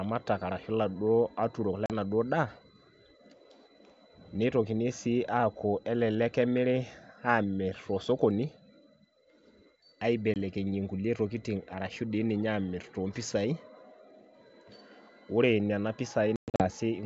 aramatak ashu iladuo aturok lenaduo daa, nitokini sii aaku elelek emiri, aamirr tosokoni aibelekenyie nkulie tokitin arashu dii ninye aamirr too mpisai, ore nena pisai nitaasi